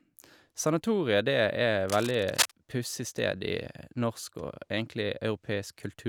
Sanatoriet, det er veldig pussig sted i norsk og egentlig europeisk